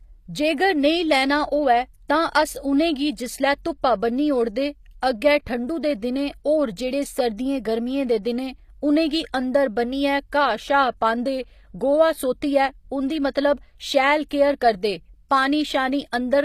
जेगर नेईं लैना होऐ तां अस उ'नेंगी जिसलै धुप्पा बन्नी ओड़दे अग्गै ठंडु दे दिनें होर जेह्ड़े सर्दियें गर्मियें दे दिनें उ'नेंगी अंदर बनियै घाऽ शा पांदे गोहा सोतियै उंदी मतलब शैल केयर करदे पानी शानी अंदर